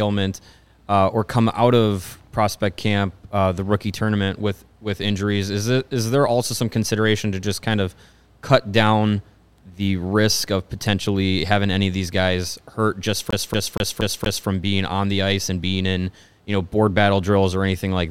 ailment, uh, or come out of prospect camp, uh, the rookie tournament with with injuries. Is it is there also some consideration to just kind of cut down the risk of potentially having any of these guys hurt just from being on the ice and being in you know board battle drills or anything like